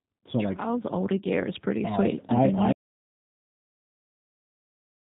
so Trials like Trials older gear is pretty sweet. I, I, I